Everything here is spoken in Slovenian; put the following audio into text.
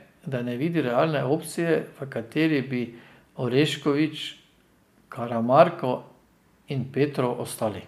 da ne vidi realne opcije, v kateri bi Orešković, Karamarko in Petrov ostali.